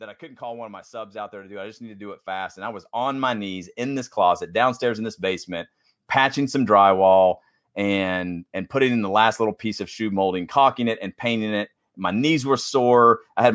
that i couldn't call one of my subs out there to do it. i just needed to do it fast and i was on my knees in this closet downstairs in this basement patching some drywall and and putting in the last little piece of shoe molding caulking it and painting it my knees were sore. I had